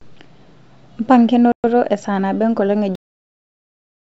mpanga enototo e saa nabo enkolong e